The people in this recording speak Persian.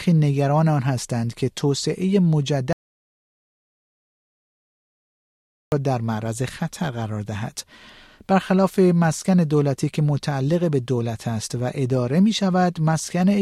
نگران آن هستند که توسعه مجدد را در معرض خطر قرار دهد برخلاف مسکن دولتی که متعلق به دولت است و اداره می شود مسکن